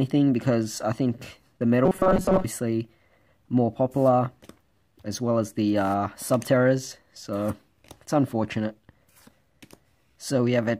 anything because I think the Metalfoes, obviously more popular, as well as the uh, terras. so it's unfortunate. So we have a